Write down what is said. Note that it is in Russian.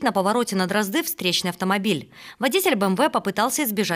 на повороте на дрозды встречный автомобиль. Водитель БМВ попытался избежать